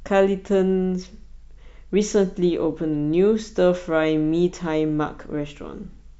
Carleton's recently opened a new Stir Fry Mee Tai Mak restaurant